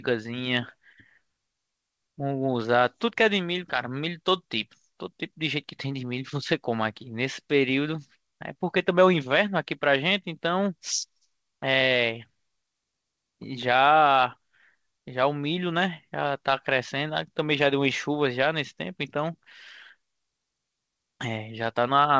gigazinhas, munguzá, tudo que é de milho, cara, milho todo tipo. Todo tipo de jeito que tem de milho você come aqui. Nesse período, é porque também é o inverno aqui pra gente, então é, já já o milho, né, já tá crescendo, Ah, também já deu umas chuvas já nesse tempo, então é, já tá na,